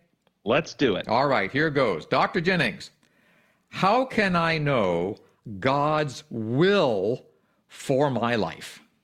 Let's do it. All right, here goes. Dr. Jennings, how can I know God's will for my life?